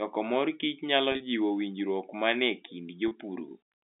Choko mor kich nyalo jiwo winjruok manie kind jopurgo.